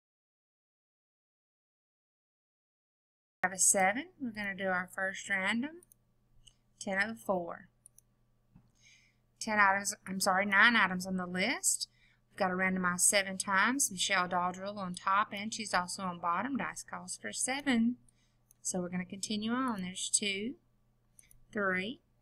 dice have a seven. We're going to do our first random. 10 of four. 10 items, I'm sorry, nine items on the list. We've got to randomize seven times. Michelle Dodrill on top and she's also on bottom. Dice calls for seven. So we're going to continue on. There's two, three,